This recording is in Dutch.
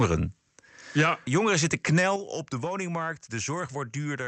jongeren ja. Jongeren zitten knel op de woningmarkt. De zorg wordt duurder.